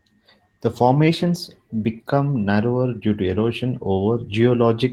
The formations become narrower due to erosion over geologic